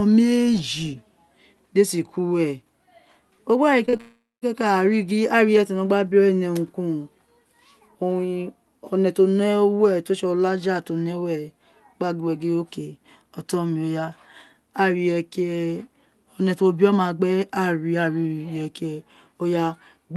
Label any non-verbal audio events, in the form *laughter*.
meji di éè si ku we ogba ré *unintelligible* ka ri gin a éè ri irẹyé ti o bi ọ nẹ urun ki urun owun ọ nẹ ti o nẹ uwe ti o sé ọlaja ti o ne uwé gba gin gbe gin okay ọtọn mi *unintelligible* áà ri irẹyé ki irẹyé ọ nẹ ti uwo bi ọma gbe áà ri a ri oniyé o ya gbẹ